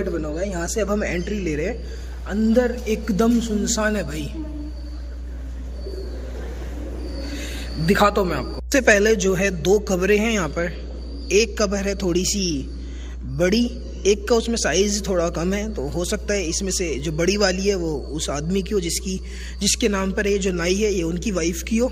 gate बना हुआ है यहाँ से अब हम एंट्री ले रहे हैं अंदर एकदम सुनसान है भाई दिखाता तो हूँ मैं आपको सबसे पहले जो है दो कबरे हैं यहाँ पर एक कबर है थोड़ी सी बड़ी एक का उसमें साइज़ थोड़ा कम है तो हो सकता है इसमें से जो बड़ी वाली है वो उस आदमी की हो जिसकी जिसके नाम पर ये जो नाई है ये उनकी वाइफ़ की हो